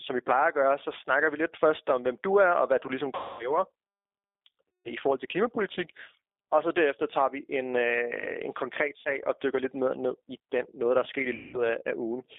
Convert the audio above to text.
som vi plejer at gøre, så snakker vi lidt først om, hvem du er, og hvad du ligesom går i forhold til klimapolitik, og så derefter tager vi en, øh, en konkret sag og dykker lidt ned, ned i den, noget, der er sket i af, af ugen.